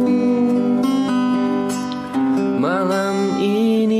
Malam ini